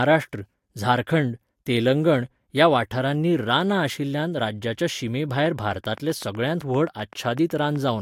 महाराष्ट्र, झारखंड, तेलंगण ह्या वाठारांनी रानां आशिल्ल्यान राज्याच्या शिमेभायर भारतांतलें सगळ्यांत व्हड आच्छादीत रान जावन